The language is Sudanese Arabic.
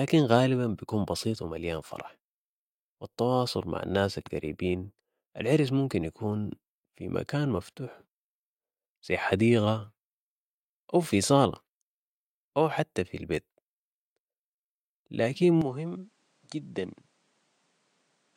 لكن غالبا بيكون بسيط ومليان فرح، والتواصل مع الناس القريبين .العرس ممكن يكون في مكان مفتوح زي حديقة أو في صالة أو حتى في البيت ، لكن مهم جدا